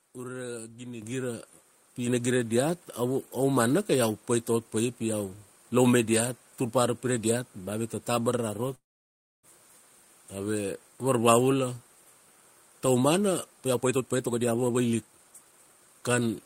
ure ginigira pina gire diat, auva, aumanaka iau pait ot paia pi iau laume diat. Turpa ara pire diat. Ba ave tata abara ra rot. Ave varvaula. Taumana pa iau pait ot paia tago dia va vailik, kan